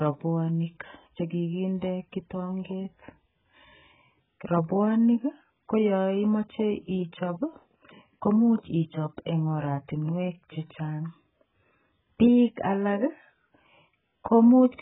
robwonik chekikinde kitong'et, robwonik koyon imoche ichob komuch ichob en oratinwek chechang, biik alak komuch